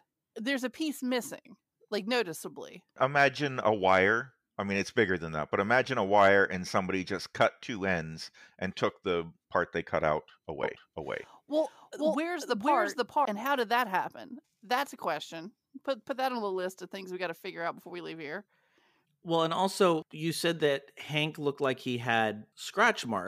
There's a piece missing, like noticeably. Imagine a wire. I mean, it's bigger than that, but imagine a wire and somebody just cut two ends and took the part they cut out away. Well, where's the part and how did that happen? That's a question. Put put that on the list of things we got to figure out before we leave here. Well, and also you said that Hank looked like he had scratch